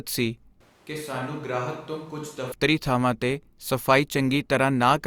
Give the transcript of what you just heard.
ਸੀ ਕਿ ਸਾਨੂੰ ਗ੍ਰਾਹਕ ਤੋਂ ਕੁਝ ਦਫ਼ਤਰੀ ਥਾਵਾਂ 'ਤੇ ਸਫਾਈ ਚੰਗੀ ਤਰਾਹ ਨਾ